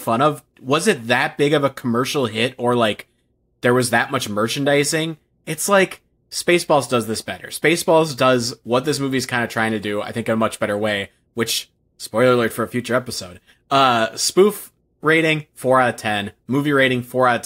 fun of? Was it that big of a commercial hit or like there was that much merchandising? It's like Spaceballs does this better. Spaceballs does what this movie is kind of trying to do, I think, in a much better way, which, spoiler alert for a future episode, uh, spoof rating 4 out of 10 movie rating 4 out of